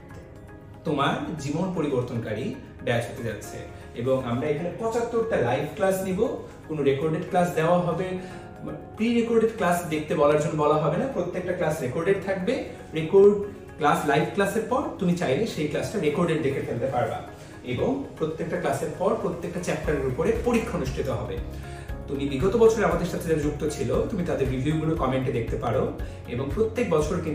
তোমার জীবন পরিবর্তনকারী ব্যাচ হতে যাচ্ছে এবং আমরা এখানে পঁচাত্তরটা লাইভ ক্লাস নিব কোনো রেকর্ডেড ক্লাস দেওয়া হবে প্রি রেকর্ডেড ক্লাস দেখতে বলার জন্য বলা হবে না প্রত্যেকটা ক্লাস রেকর্ডেড থাকবে রেকর্ড ক্লাস লাইভ ক্লাসের পর তুমি চাইলে সেই ক্লাসটা রেকর্ডেড দেখে ফেলতে পারবা এবং প্রত্যেকটা ক্লাসের পর প্রত্যেকটা চ্যাপ্টারের উপরে পরীক্ষা অনুষ্ঠিত হবে তুমি বিগত বছর আমাদের সাথে যারা যুক্ত ছিল তুমি তাদের রিভিউগুলো কমেন্টে দেখতে পারো এবং প্রত্যেক বছর